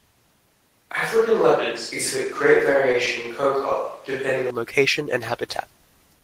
African leopards exhibit great variation in coat color, depending on location and habitat.